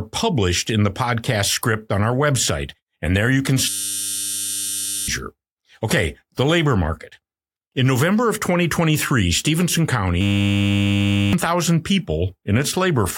published in the podcast script on our website, and there you can study leisure. Okay, the labor market. In November of 2023, Stephenson County 21,000 people in its labor